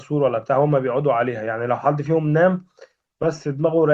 سور ولا بتاع هما بيقعدوا عليها يعني لو حد فيهم نام بس دماغه